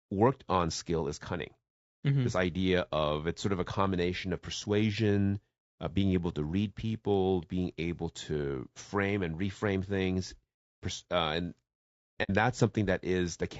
worked on skill is cunning. Mm-hmm. This idea of it's sort of a combination of persuasion, uh, being able to read people, being able to frame and reframe things, pers- uh, and and that's something that is that can